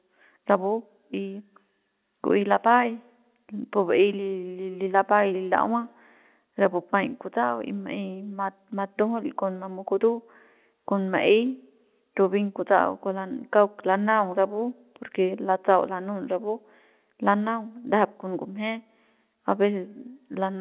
rapu y ku'uey lapay pu baey li lapay la'ua rapu paiñ kutsa'au y ma'ey matujul con mamu kutu con ma'ey ra pu bien kutsa'au kua la rapu kauk lanaung rapu porque latsa'au lanun rapu lanaung ndajap con ngumje a veces